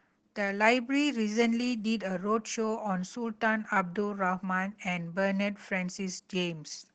the library recently did a roadshow on Sultan Abdul Rahman and Bernard Francis James